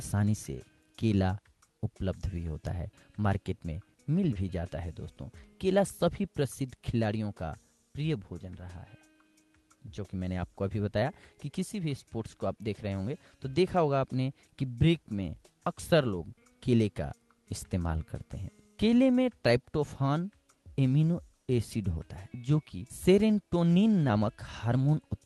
आसानी से केला उपलब्ध भी होता है मार्केट में मिल भी जाता है दोस्तों केला सभी प्रसिद्ध खिलाड़ियों का प्रिय भोजन रहा है जो कि मैंने आपको अभी बताया कि किसी भी स्पोर्ट्स को आप देख रहे होंगे तो देखा होगा आपने कि ब्रेक में अक्सर लोग केले का इस्तेमाल करते हैं केले में ट्राइप्टोफान एमिनो एसिड होता है जो कि सेरेंटोनिन नामक हार्मोन